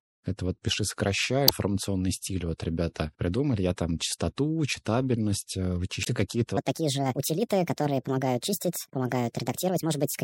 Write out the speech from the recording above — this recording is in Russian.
это вот пиши, сокращаю информационный стиль. Вот ребята придумали, я там чистоту, читабельность э, вычищаю. ли какие-то вот такие же утилиты, которые помогают чистить, помогают редактировать? Может быть,